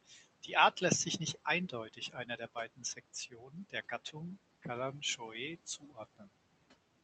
Die Art lässt sich nicht eindeutig einer der beiden Sektion der Gattung "Kalanchoe" zuordnen.